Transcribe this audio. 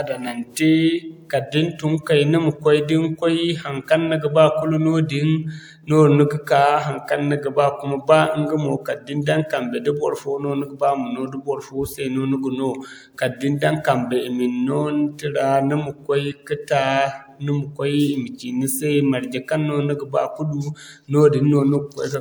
aadanante, kala da ni tun kay ni ma koy da ni koy, haŋkaŋ ni ga ba kulu noodin no ni ga ka. Haŋkaŋ ni ga ba kuma ba ɲga mo kala da ni daŋ kambe da barfo no ni ga ba ma no da barfo se no ni ga no kala da ni daŋ kambe i na ni'no ni tira, ni ma koy ka ta, ni ma koy i ma cii ni se marje kaŋ no ni ga ba kulu noodin no ni ga koy